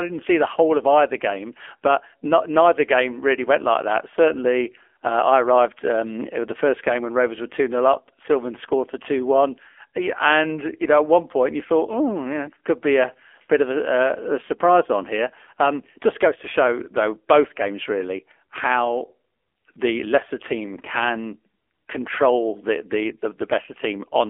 didn't see the whole of either game, but not, neither game really went like that. Certainly. Uh, I arrived um, the first game when Rovers were 2 0 up. Sylvan scored for 2 1. And, you know, at one point you thought, oh, yeah, could be a, bit of a, a surprise on here. Um, just goes to show, though, both games really how the lesser team can control the, the, the, the, better team on